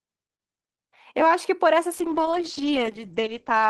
Eu acho que por essa simbologia de dele